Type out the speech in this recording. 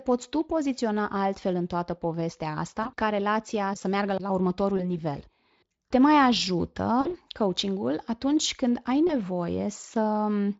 poți tu poziționa altfel în toată povestea asta, ca relația să meargă la următorul nivel. Te mai ajută coachingul atunci când ai nevoie să